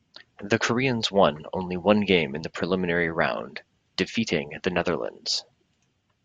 The Koreans won only one game in the preliminary round, defeating the Netherlands.